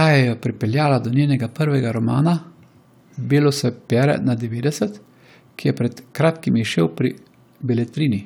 jo je pripeljala do njenega prvega romana Belo se pere na devetdeset, ki je pred kratkim izšel pri Beletrini.